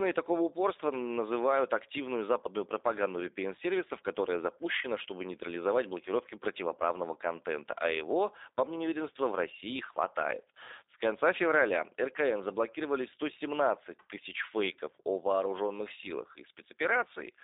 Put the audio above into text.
такого упорства называют активную западную пропаганду VPN-сервисов, которая запущена, чтобы нейтрализовать блокировки противоправного контента, а его, по мнению ведомства, в России хватает. С конца февраля РКН заблокировали 117 тысяч фейков о вооруженных силах и спецоперации,